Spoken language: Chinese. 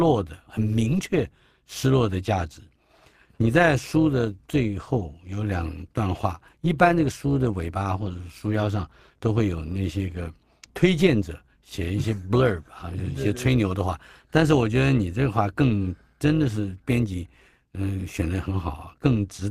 落的很明确失落的价值。你在书的最后有两段话，一般这个书的尾巴或者书腰上都会有那些个推荐者写一些 blurb 啊，有一些吹牛的话。但是我觉得你这话更真的是编辑嗯选的很好，更值